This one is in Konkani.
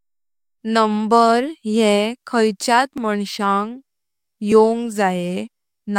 नंबर ये खाइख्यात मानशयांग योंग जये